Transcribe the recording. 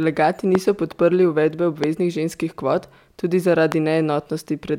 Delegati niso podprli uvedbe obveznih ženskih kvot, tudi zaradi neenotnosti